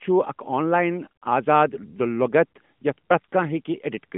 چھُ اَکھ آنلایِن آزاد لۄغَتھ یَتھ پرَٛتھ کانٛہہ ہێکہِ اؠڈِٹ